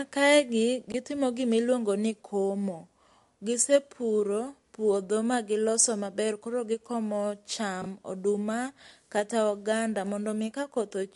Jomankaegi gitimo gimiluongoni komo. Gisepuro puodho ma giloso maber koro gikomo cham, oduma kata oganda mondo omii ka koth